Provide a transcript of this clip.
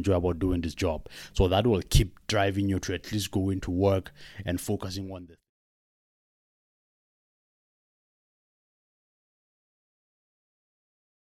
enjoy about doing this job? So that will keep driving you to at least go into work and focusing on the things that make you happy in that role. Because no job is 100% awful. Uh, I would want to say that.